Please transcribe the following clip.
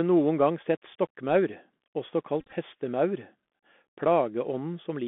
noen gang sett stokkmaur, også kalt hestemaur, plageånden som